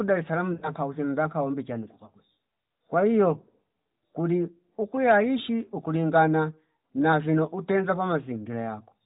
daleslamu danka uchi ndanka hombi chani kupa kwene kwa hio kuli ukuyaishi ukulingana na vino utenza pama zingila yakwe